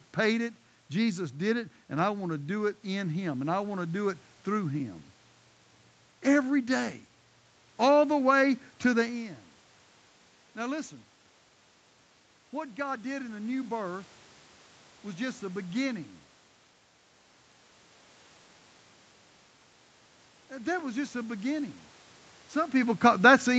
paid it, Jesus did it, and I want to do it in him, and I want to do it through him. Every day all the way to the end. Now, listen, what God did in the new birth was just the beginning. That was just the beginning. Some people call that's the